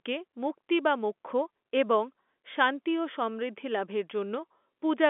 মুক্তি বা মোক্ষ এবং শান্তি ও সমৃদ্ধিলাভের জন্য পূজা